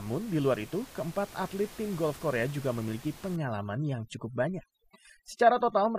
Namun, di luar itu, keempat atlet tim golf Korea juga memiliki pengalaman yang cukup banyak. Secara total